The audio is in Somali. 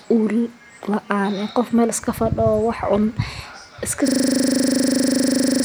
mas'ul laan eh qofka Mel iska fadho wax un iska